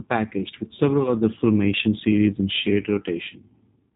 packaged with several other Filmation series in shared rotation.